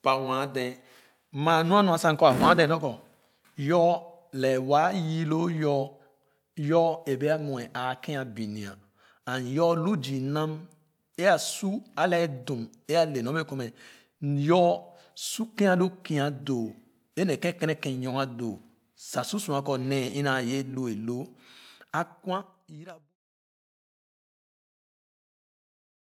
pãh nwa dee maa nu alua sa mkɔ a nwa dee nyor kɔ yoo lɛɛ waa yii loo yoo yoo é bẽẽ a mue ãã kẽn biam and yoo lu zü nam é a su lẽɛ dum e a le nyor bee kɔ mɛ yoo su keǹ alo kia doo é nɛ kèn keneken nyoga doo sa sor ko mɛ nee é ina yii lu alu a kwan yira bunɔr é sa muɛ é nu ale é ae